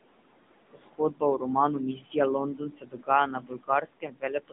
Zgodba v romanu Misija London se dogaja na bolgarskem